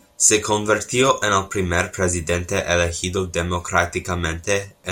se convirtió en el primer presidente elegido democráticamente en